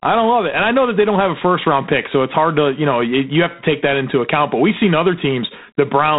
I don't love it. And I know that they don't have a first round pick, so it's hard to, you know, you have to take that into account. But we've seen other teams, the Browns,